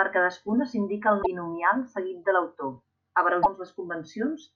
cadascuna s'indica el binomial seguit de l'autor, abreujat segons les convencions